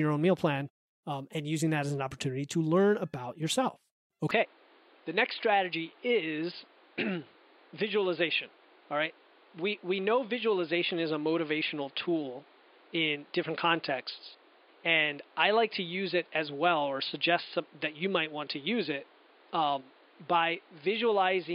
your own meal plan um, and using that as an opportunity to learn about yourself. Okay. The next strategy is visualization. All right. We, we know visualization is a motivational tool in different contexts. And I like to use it as well, or suggest some, that you might want to use it um, by visualizing